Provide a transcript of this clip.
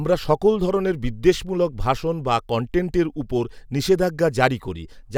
'আমরা সকল ধরনের বিদ্বেষমূলক ভাষণ বা কনটেন্টের উপর নিষেধআজ্ঞা জারি করি